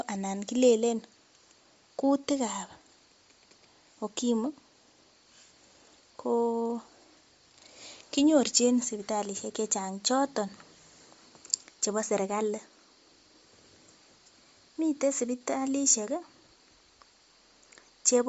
anan kilelen kuutikab ukimu, ko kinyorchin sipitalisiek che chang choton chebo Serikali, mitei sipitalisiek ii chebo